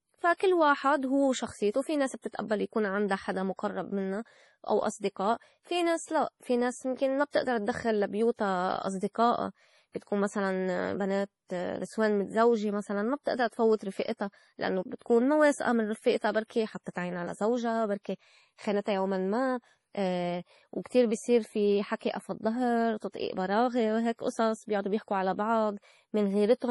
فا كل واحد هوّ و شخصيته. في ناس بتتئبّل يكون عندا حدا مُقرّب منّا أو أصدقاء في ناس لأ، في ناس مُمكن ما بتئدر تدخل لا بيوتا أصدقائها. بتكون مسلاً بنات نسوان متزوجة مسلاً ما بتئدر تفوّت رفِئتا لأنّو بتكون ما واسئة من رفِئتا بركي حطّت عينا على زوجا، بركي خانتا يوماً ما وكتير بي صير في حكي أفى الضّهر تطئيئ براغي وهيك أصص بيعدو بيحكو على بعض من غيرتُن